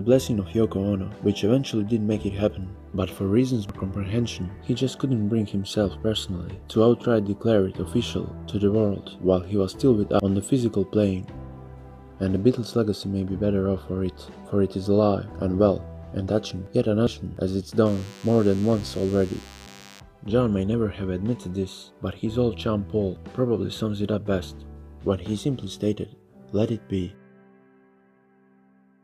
blessing of Yoko Ono, which eventually did make it happen. But for reasons comprehension, he just couldn't bring himself personally to outright declare it official to the world while he was still with on the physical plane. And the Beatles' legacy may be better off for it, for it is alive and well and touching yet another generation as it's done more than once already. John may never have admitted this, but his old chum Paul probably sums it up best when he simply stated, let it be.